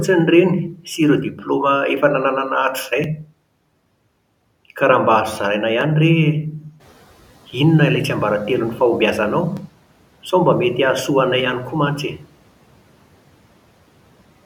fotsiny ireny sy ireo diplaoma efa nananana hatrizay. Ka raha mba azo zaraina ihany re: inona ilay tsiambaratelon'ny fahombiazanao? Sao mba mety hahasoa anay ihany koa mantsy e!